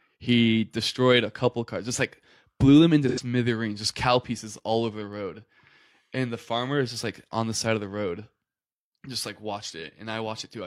He destroyed a couple cars, just like blew them into smithereens, just cow pieces all over the road. And the farmer is just like on the side of the road, just like watched it, and I watched it too. I